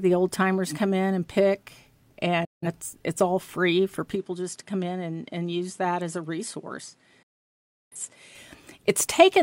The old timers come in and pick, and it's it's all free for people just to come in and, and use that as a resource. it's it's taken